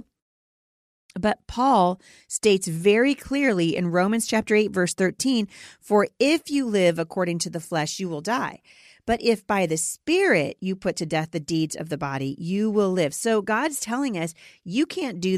But Paul states very clearly in Romans chapter 8 verse 13, for if you live according to the flesh, you will die. But if by the spirit you put to death the deeds of the body, you will live. So God's telling us, you can't do